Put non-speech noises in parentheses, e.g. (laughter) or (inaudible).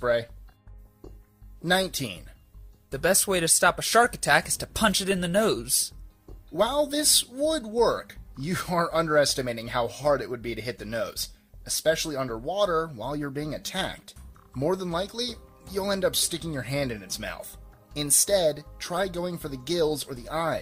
spray. 19. The best way to stop a shark attack is to punch it in the nose. While this would work, you (laughs) are underestimating how hard it would be to hit the nose, especially underwater while you're being attacked. More than likely, you'll end up sticking your hand in its mouth. Instead, try going for the gills or the eyes.